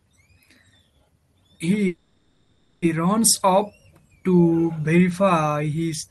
He runs up to verify his